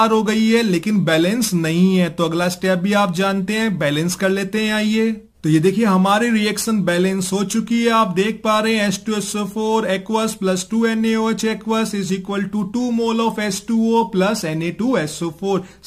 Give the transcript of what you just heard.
हो गई है लेकिन बैलेंस नहीं है तो अगला स्टेप भी आप जानते हैं बैलेंस कर लेते हैं आइए तो ये देखिए हमारी रिएक्शन बैलेंस हो चुकी है आप देख पा रहे हैं S two S four aqueous plus two N H aqueous is equal to two mole of S two O plus N A two S four